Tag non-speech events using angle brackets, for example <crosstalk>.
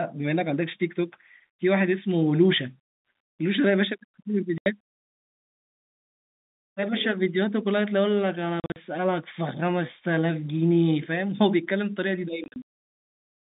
لا بما انك ما عندكش تيك توك في واحد اسمه لوشا لوشا ده يا باشا يا باشا فيديوهاته كلها تلاقي يقول لك انا بسألك في 5000 جنيه فاهم <laughs> هو بيتكلم بالطريقه دي دايما